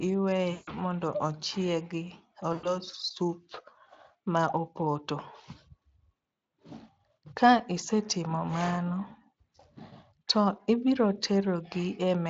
iweye mondo ochiegi olos sup ma opoto, ka isetimo mano, to ibiro terogi e